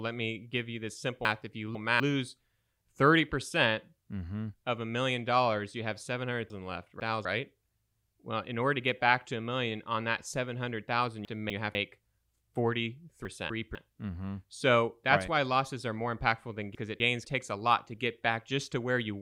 let me give you this simple math. If you lose 30% percent mm hmm of a million dollars, you have 700,000 left, right? Well, in order to get back to a million on that 700,000, you have to make 43%. percent mm-hmm. So that's right. why losses are more impactful than gains because it takes a lot to get back just to where you